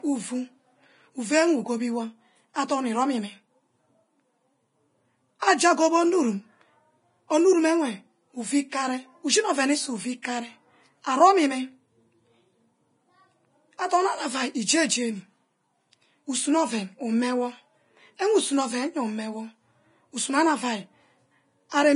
ufu ufeye ugobiwor adorn iromime aje gobbi ornurum ornurum ewe ufu kanni ushinere ouen usu ufu kanni arome meh ardon abbah uia ije jrni usuno ouen umeh woh enye usuno ananuia arem